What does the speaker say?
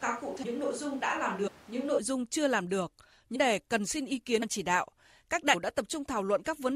cáo cụ thể những nội dung đã làm được, những nội dung chưa làm được, những đề cần xin ý kiến chỉ đạo – các đại đã tập trung thảo luận các vấn